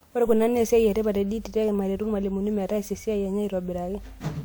Ore kuna naa esiai etipat e Ed tech, peeretu irmalimuni metaasa esiai enye aaitobiraki.